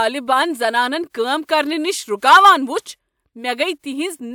طالبان چھ زنانن کٲم کرنہٕ نش رکاوان وُچھ، مےٚ گٔیہ تہنز